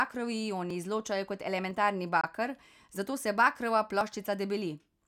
bakrovi ioni izločajo kot elementarni baker, zato se bakrova ploščica debeli.